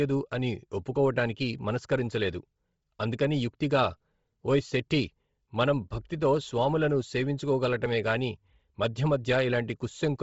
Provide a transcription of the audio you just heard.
అని ఒప్పుకోవటానికా మనస్కరించలేదు అందుకని యుక్తిగా ఓయి శెట్టీ మనం భక్తితో, స్వాములను సేవించుకోవటమేగాని మధ్య మధ్య ఇలాంటి కుశ్శంకలు